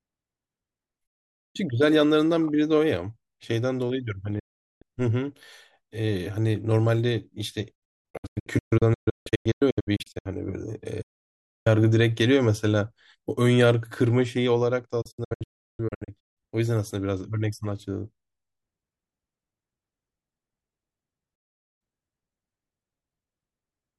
Bence güzel yanlarından biri de o ya. Şeyden dolayı diyorum hani hı hı. Ee, hani normalde işte artık kültürden de biraz şey geliyor ya bir işte hani böyle yargı direkt geliyor mesela. O ön yargı kırma şeyi olarak da aslında bence güzel bir örnek. O yüzden aslında biraz örnek sanatçı. dedim.